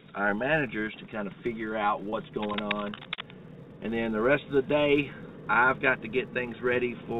our managers to kind of figure out what's going on. And then the rest of the day, I've got to get things ready for